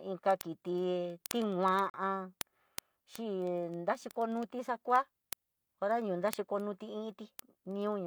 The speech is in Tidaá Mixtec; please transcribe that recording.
iin kaki tí timu'á, xhin daxhi kunuti xakua, hora no ñaxi konduti iti niuno